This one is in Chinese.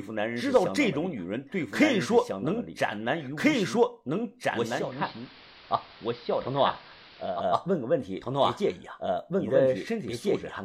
知道这种女人对付男人是相当的厉害，可以说能斩男于无形。我笑着看她啊，彤彤啊，呃，问个问题，别介意啊，你的身体素质还